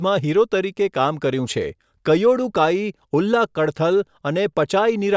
hero તરીકે કામ કર્યું છે, 'કૈયોડુ કાઈ', 'ઉલ્લા કડથલ' અને 'પચાઈ